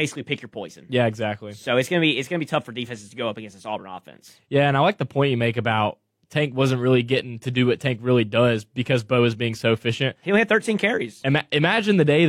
basically pick your poison. Yeah, exactly. So it's gonna be it's gonna be tough for defenses to go up against this Auburn offense. Yeah, and I like the point you make about Tank wasn't really getting to do what Tank really does because Bo is being so efficient. He only had 13 carries. Ima- imagine the day